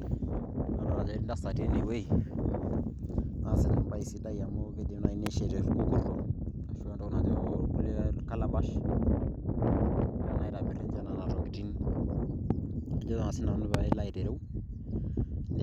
Adolita ajo etii intasati enewueji naasita embaye sidai amu keidim naaji neshet irkukurtok arashu entoki najo irkulie calabash egiraa naa ninche aitobir nena tokitin ajo naa siinanu peilo aitereu